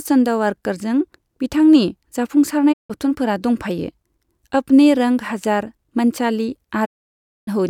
चंदावरकरजों बिथांनि जाफुंसारनाय सावथुनफोराव दंफायो 'अपने रंग हजार', 'मनचालि' 'अनहोनी'।